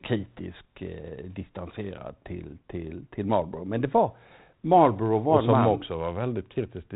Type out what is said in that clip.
kritisk, eh, distanserad till, till, till Marlboro. Men det var Marlboro var Och som man... också var väldigt kritiskt